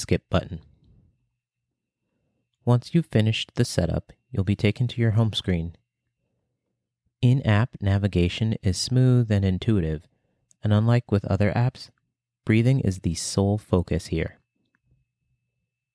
skip button. Once you've finished the setup, you'll be taken to your home screen. In app navigation is smooth and intuitive, and unlike with other apps, breathing is the sole focus here.